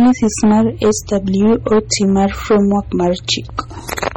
Analysis mar SWOT mar framework mar chik.